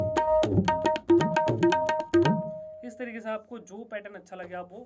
इस तरीके से आपको जो पैटर्न अच्छा लगे आप वो